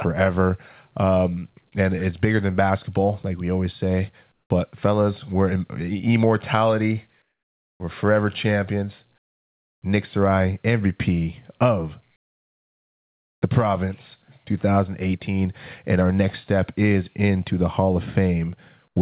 forever. Um, and it's bigger than basketball, like we always say. But fellas, we're in, immortality. We're forever champions. Nick Sarai, MVP of the province 2018. And our next step is into the Hall of Fame,